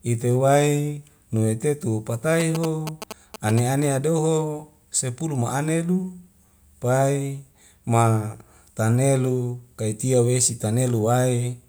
itewai nuwe tetu patai ho ane anea do ho sepulu ma'ane lu pai ma tane lu kaitia wesi tanelu wae